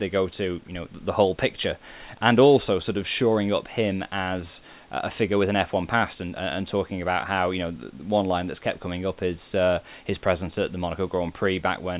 go to you know the whole picture and also sort of shoring up him as a figure with an F1 past and and talking about how you know one line that's kept coming up is uh, his presence at the Monaco Grand Prix back when